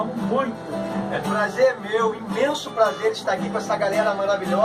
amo muito. É prazer meu, imenso prazer estar aqui com essa galera maravilhosa